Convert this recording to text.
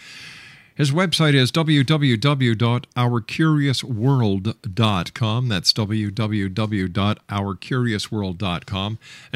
His website is www.ourcuriousworld.com. That's www.ourcuriousworld.com. And